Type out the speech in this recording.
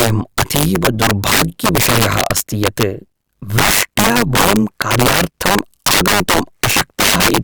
अयम् अतीव दुर्भाग्यविषयः अस्ति यत् वृष्ट्या वयं कार्यार्थम् आगन्तुम् अशक्ताः